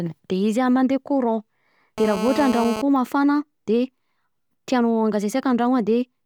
de izy an mandeha courant, de raha voa ohatra andragno akao mafana, de tianao hangasiasiaka antragno an, de